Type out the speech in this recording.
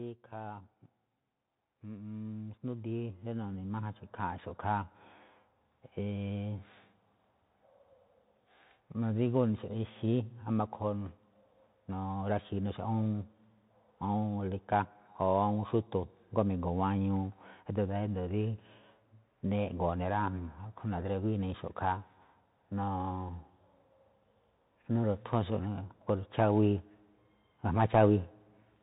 ikhaa ju̱ꞌuun xndúdii rí nu̱ṉe máján ikháanꞌxo̱ꞌ ikhaa, nu̱drígúxo̱ꞌ ná ixi̱í wámba̱ rúꞌkhue̱n nu̱raxi̱i̱xo̱ꞌ ne aẃuun, aẃuun leká o awúun xúto̱ jngó mi̱go̱o̱ mañuu, ídó rí neꞌgo̱o̱ ne̱ rá. A̱ꞌkhue̱n nu̱rawíixo̱ꞌ ikhaa noo, nu̱ro̱thónxo̱ꞌ ne̱ por cháwíi, gajma̱á chawi,